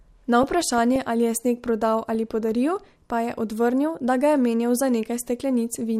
Na vprašanje, ali je sneg prodal ali podaril, pa je odvrnil, da ga je menjal za nekaj steklenic vina.